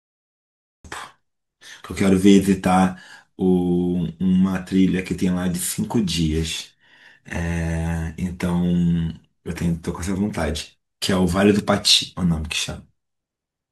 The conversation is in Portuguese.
tempo. Eu quero visitar o- uma trilha que tem lá de cinco dias. É, então, eu tenho, tô com essa vontade. Que é o Vale do Pati, é o nome que chama.